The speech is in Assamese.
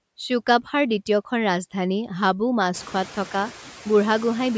চ্যুকাফাৰ দ্বিতীয়খন ৰাজধানী হাবু মাছখোৱাত থকা বুঢ়াগোহাঁই